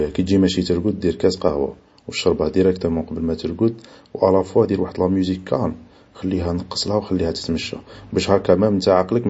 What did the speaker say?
كي تجي ماشي ترقد دير كاس قهوة و شربه ديراكتومون قبل ما ترقد و الافوا دير واحد لا موزيك كالم نقصلها ة خليها تتمشى باش هاكا مام نتا عقلك ما